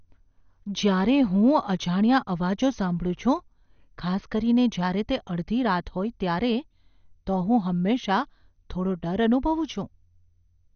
જ્યારે હું અજાણ્યા અવાજો સાંભળું છું, ખાસ કરીને જ્યારે તે અડધી રાત હોય ત્યારે, તો હું હંમેશાં થોડો ડર અનુભવું છું.